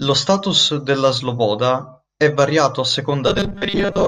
Lo status della sloboda è variato a seconda del periodo